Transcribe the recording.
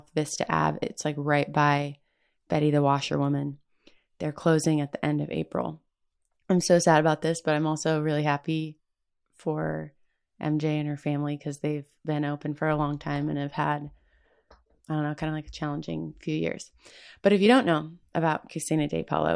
Vista Ave, it's like right by Betty the Washerwoman. They're closing at the end of April. I'm so sad about this, but I'm also really happy for MJ and her family because they've been open for a long time and have had, I don't know, kind of like a challenging few years. But if you don't know about Cucina di Paolo,